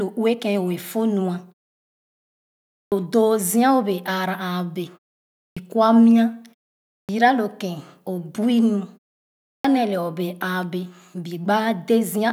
ue ke'n o bee fo nɔ'a doo zia o bee ààra àà bee kwa miia yere lo ken bui mu nee ne <> bee āā bee gba de zia